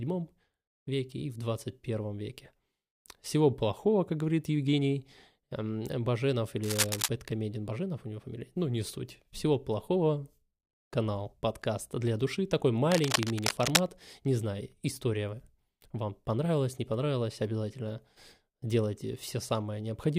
7 веке, и в 21 веке. Всего плохого, как говорит Евгений эм, Баженов или э, Бэткомедиан Баженов, у него фамилия, ну не суть. Всего плохого канал, подкаст для души, такой маленький мини-формат, не знаю, история вам понравилась, не понравилась, обязательно делайте все самое необходимое,